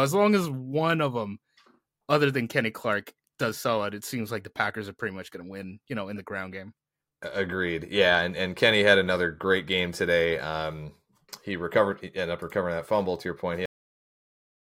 as long as one of them, other than Kenny Clark, does solid, it seems like the Packers are pretty much going to win. You know, in the ground game. Agreed. Yeah, and, and Kenny had another great game today. Um, he recovered, he ended up recovering that fumble. To your point, he